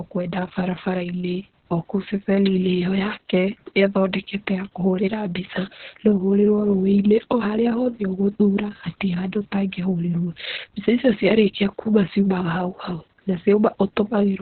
ũkwenda, barabarainĩ,o kũu ceceni ĩo yake athondekete ya kũhũrĩra mbica ,nũuhurĩrwe rũĩinĩ, oharĩa hothe ũgũthura hatirĩ handũ ũtangĩhũrĩrwa. Mbica icio ciarĩkia kuuma ciumaga hau hau na ciauma ũtũmagĩrwa